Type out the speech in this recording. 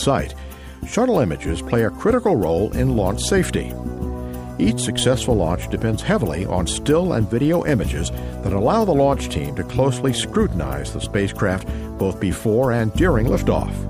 sight, shuttle images play a critical role in launch safety. Each successful launch depends heavily on still and video images that allow the launch team to closely scrutinize the spacecraft both before and during liftoff.